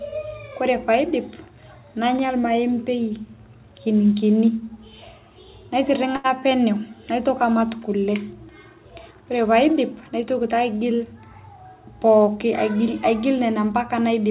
ore paidip nanya irmaembei kititi naitiringa penyo kule, ore paidim naitoki taa aigil pookin aigil nona ambaka naidip